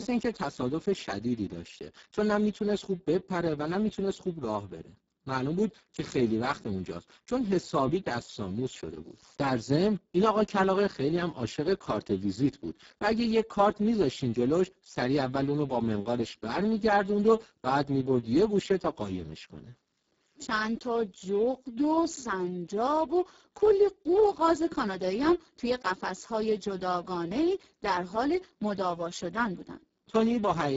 مثل اینکه تصادف شدیدی داشته چون نه میتونست خوب بپره و نه میتونست خوب راه بره معلوم بود که خیلی وقت اونجاست چون حسابی دستاموز شده بود در ضمن این آقا کلاقه خیلی هم عاشق کارت ویزیت بود و اگه یه کارت میذاشتین جلوش سری اول اونو با منقارش برمیگردوند و بعد میبرد یه گوشه تا قایمش کنه چند تا جغد و سنجاب و کلی قو و غاز کانادایی هم توی قفسهای جداگانه در حال مداوا شدن بودند. تونی با